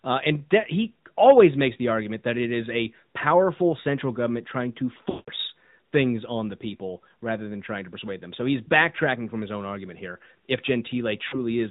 Uh, and de- he always makes the argument that it is a powerful central government trying to force things on the people rather than trying to persuade them. So he's backtracking from his own argument here if Gentile truly is